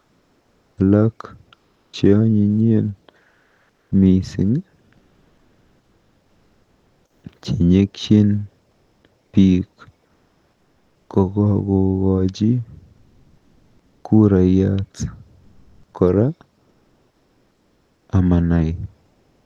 alak cheonyinyen mising ako nyekchin biik kokakokoji kuraiyat kora amanai